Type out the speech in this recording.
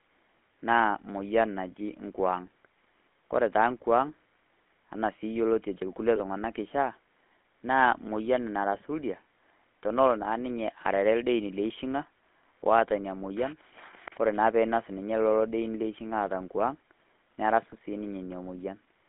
naa moyian naji nkwaang, kore taa nkwaang anaa sii yioloti ejo kulie tungana kishaa naa moyian narasu illdia tenelo naa ninye aarare ildien leishinga oata ina moyian kore naa pee einos ninye lelo dien leishinga oota nkwaang nerasu sii ninye ina moyian,